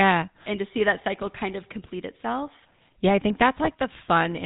Yeah. And to see that cycle kind of complete itself. Yeah, I think that's like the fun in